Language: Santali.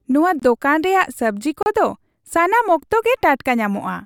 ᱱᱚᱶᱟ ᱫᱳᱠᱟᱱ ᱨᱮᱭᱟᱜ ᱥᱟᱹᱵᱡᱤ ᱠᱚᱫᱚ ᱥᱟᱱᱟᱢ ᱚᱠᱛᱚ ᱜᱮ ᱴᱟᱴᱠᱟ ᱧᱟᱢᱚᱜᱼᱟ